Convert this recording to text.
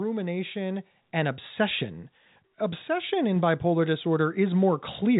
rumination and obsession? obsession in bipolar disorder is more clear.